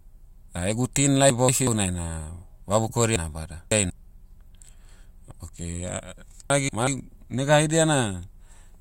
egu teen life ibounai na, vabukori'ai na'bada. Okay maragi- nega haidia na,